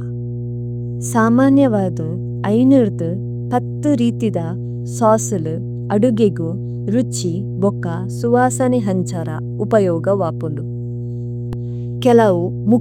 ஸாமாண்யவா஦ ஆய்நிர்஦ பத்து ரீதி஦ ஸாஸலு அடு஗ே஗ு ருச்சி ஬ுகா ஸுவாஸநே ஹஞ்சர உப்பயோ஗